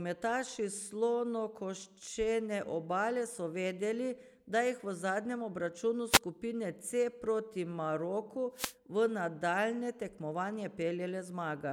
Nogometaši Slonokoščene obale so vedeli, da jih v zadnjem obračunu skupine C proti Maroku v nadaljnje tekmovanje pelje le zmaga.